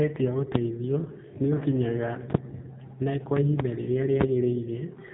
etia ũteithio ni ukinyaga kwa ihinda rĩrĩa rĩagĩrĩire